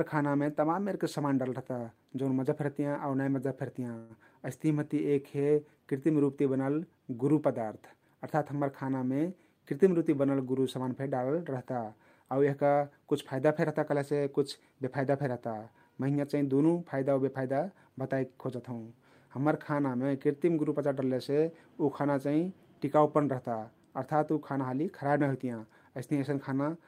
खानामे तमाम मेरके समान डरल रहता जउन माजा फे रहतियाँ आउ नाई मजा फे रहतियाँ । अइस्तहिं महति एक हे कृतिम रुपती बनल गुरु पदार्थ अर्थात हम्मर खानामे कृतिम रुपति बनल गुरु समान फे डारल रहता आउ यहका कुछ फइदा फे रहता कहलेसे कुछ बेफइदा फे रहता । मै हिंयाँ चाहिं दुनु फइदा आउ बेफाइदा बताइक खोजत हउँ । हम्मर खानामे कृतिम गुरु पदार्थ डरलेसे उ खाना चाहिं टिकाउपन रहता अर्थात उ खाना हाली खराब नाई हुइतियाँ । अइस्तहिं अइसन खाना